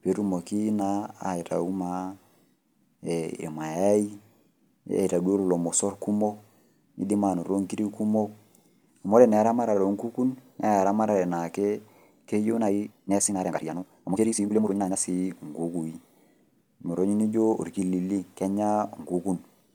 petumoki naa aitayu naa irmayai , niim anoto irmosor kumok , nidim anoto nkiri kumok , amu ore eramatare onkukun naa keyieu neasi tenkariano .